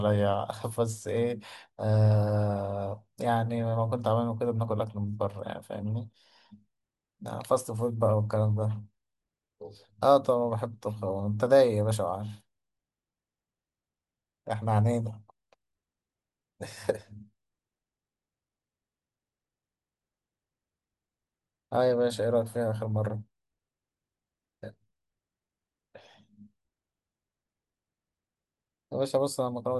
عليا بس إيه آه يعني لما كنت عامل كده بناكل أكل من بره يعني فاهمني آه فاست فود بقى والكلام ده اه طبعا بحب الطبخ وأنت دايق يا باشا وعارف احنا عنينا اه يا باشا ايه رأيك فيها آخر مرة؟ يا باشا بص أنا المكرونة